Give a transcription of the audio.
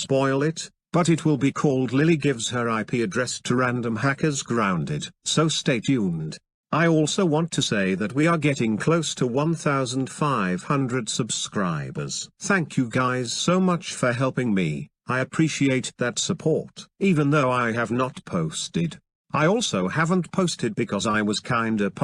spoil it, but it will be called Lily gives her IP address to random hackers grounded, so stay tuned. I also want to say that we are getting close to 1,500 subscribers. Thank you guys so much for helping me, I appreciate that support, even though I have not posted. I also haven't posted because I was kinda